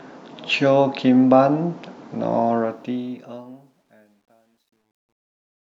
Cheo Kim Ban Norothy Ng and Tan Siew Sin